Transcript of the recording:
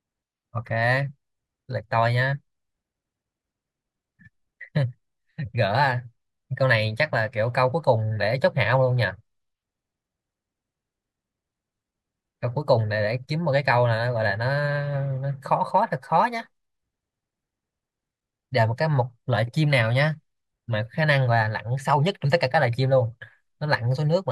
ok lượt tôi nha gỡ à. câu này chắc là kiểu câu cuối cùng để chốt hạ ông luôn nhỉ câu cuối cùng này để kiếm một cái câu này nó gọi là nó, nó khó khó thật khó nhá là một cái một loại chim nào nhá mà khả năng là lặn sâu nhất trong tất cả các loài chim luôn nó lặn xuống nước mà